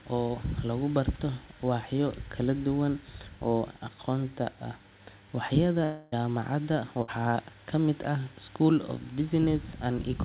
oo lagu barto waaxyo kala duwan oo aqoonta ah. Waaxyada jaamacadda waxaa ka mid ah: School of Business &